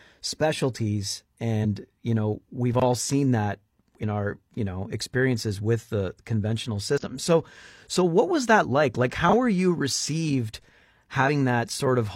specialties. And, you know, we've all seen that in our you know experiences with the conventional system. So so what was that like? Like how were you received having that sort of